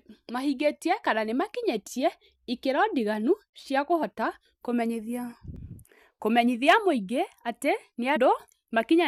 mahingĩtie kana nĩ makinyĩtie ikĩro ndiganu cia kũhota kũmenyithia kũmenyithia mũingĩ atĩ nĩ andũ